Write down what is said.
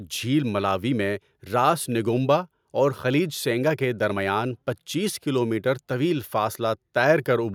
جھیل ملاوی میں Ras Ngomba اور خلیج سینگا کے درمیان پچیس کلومیٹر طویل فاصلہ تیر کر